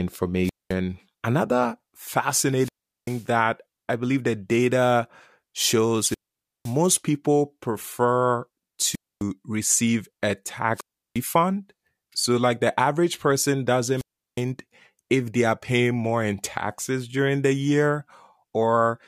information another fascinating that i believe the data shows most people prefer to receive a tax refund so like the average person doesn't mind if they are paying more in taxes during the year or